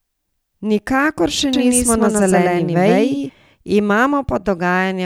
Nikakor še nismo na zeleni veji, imamo pa dogajanje